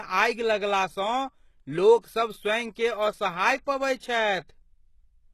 आगि लगलासँ लोकसब स्वयँकेँ असहाय पबैत छथि।